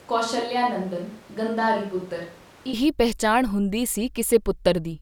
ਕੌਸ਼ਲਿਆ ਨੰਦਨ, ਗੰਧਾਰੀ ਪੁੱਤਰ, ਇਹੀ ਪਹਿਚਾਣ ਹੁੰਦੀ ਸੀ ਕਿਸੇ ਪੁੱਤਰ ਦੀ।